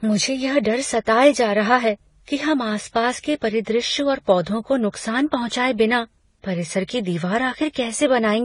मुझे यह डर सताए जा रहा है कि हम आसपास के परिदृश्य और पौधों को नुकसान पहुंचाए बिना परिसर की दीवार आख़िर कैसे बनाएंगे।